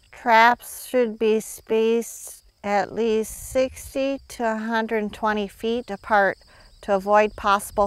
traps should be spaced at least 60 to 120 feet apart to avoid possible